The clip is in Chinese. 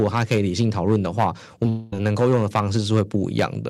果他可以理性讨论的话，我们能能够用的方式是会不一样的。